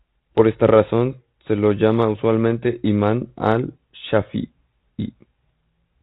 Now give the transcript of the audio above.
Por esta razón se lo llama usualmente Imán al-Shafi'i.